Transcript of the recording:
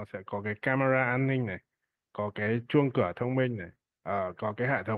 sẽ có cái camera an ninh này, có cái chuông cửa thông minh này, ờ, có cái hệ thống